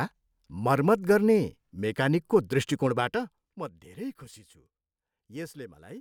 मर्मत गर्ने मेकानिकको दृष्टिकोणबाट म धेरै खुशी छु। यसले मलाई